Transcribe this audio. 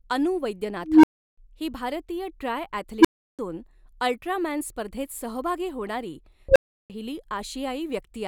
अनु वैद्यनाथन ही भारतीय ट्रायॲथलिट असून अल्ट्रामॅन स्पर्धेत सहभागी होणारी पहिली आशियाई व्यक्ती